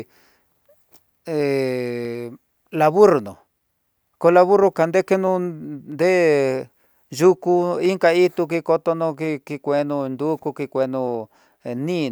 hé la burro no kon la burro kandekenó, ndé yukú inka kotono kekueno nduku que kueno hé ninó